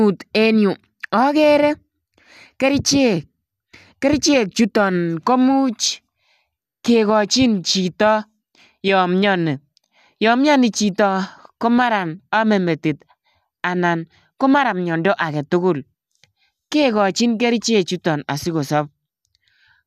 en yu, ogere kerichek. Kerichek chuton komuch kikochin chito yon mioni. Yon mioni chito komaran omee metit anan komara miondo agetugul. Kekochin kerichek chuton asikosop.